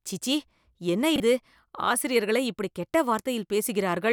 சீச்சீ.. என்ன இது! ஆசிரியர்களே இப்படி கெட்ட வார்த்தையில் பேசுகிறார்கள்